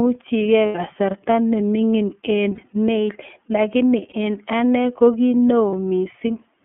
imuchi ki kasarta ne mining' eng' Neil, lakini eng' ane ko ki oo missing'